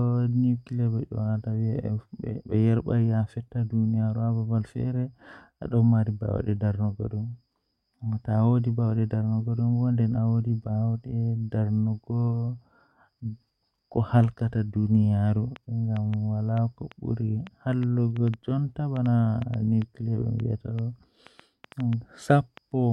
njabbude